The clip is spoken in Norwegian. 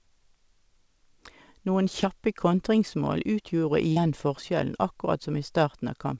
Noen kjappe kontringsmål utgjorde igjen forskjellen, akkurat som i starten av